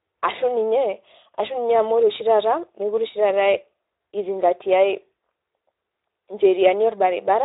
ashu ninye ashu ninye amu ore oshi taata mekureoshi tataa ninye izi ngatia i njeriani orbaribara